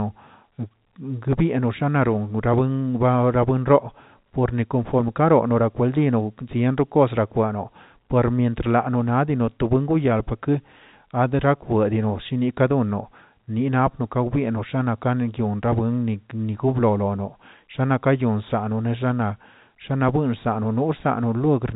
guebia noxanaron abuen rababuenroo, porni konform karoꞌ norakwaldino bienrokosrak kwano pormientr lano nadoli to buen yaal pakə aderakweꞌ no shinikwadonnoꞌ ninap nikawdieno nakaneyon rabuen nigo blolonoꞌ xanakayonsaꞌa wnexanaꞌ xanabuinzaaꞌ no xsanologrnit